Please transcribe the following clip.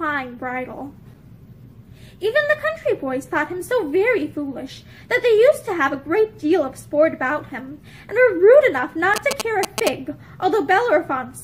fine bridle. Even the country boys thought him so very foolish that they used to have a great deal of sport about him, and were rude enough not to care a fig, although Bellerophon